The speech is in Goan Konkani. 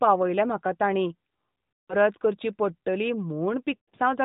पावयल्या म्हाका ताणीं. परत करची पडटली म्हूण पिकासांव